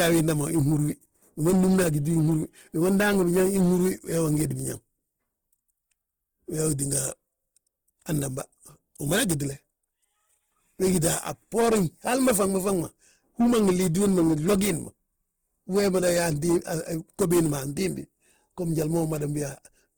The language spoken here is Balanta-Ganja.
yaa winda ma inhúri wi, wi ma nnúmni agiti inhúri wi, wi ma ndaangi biñaŋ inhúri wi, wee wi ungédi biñaŋ. Wee wi tínga handamba, umada gitile, we gíte a bboorin hali ma faŋ ma, faŋ ma, hú ma ngi liiti wiindi ma ngi glo giindi ma, we fana yaanti bgo biindi ma antimbi gom njali ma umadan bi yaa